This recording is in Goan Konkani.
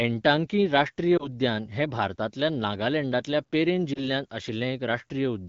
एनटांगकी राश्ट्रीय उद्यान हें भारतांतल्या नागालँडांतल्या पेरेन जिल्ह्यांत आशिल्लें एक राश्ट्रीय उद्यान.